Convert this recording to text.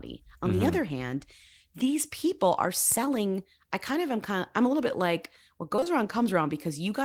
On mm-hmm. the other hand, these people are selling. I kind of am kind of, I'm a little bit like, what goes around comes around because you guys